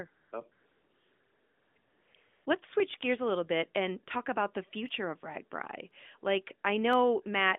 Let's switch gears a little bit and talk about the future of Ragbrai. Like, I know, Matt,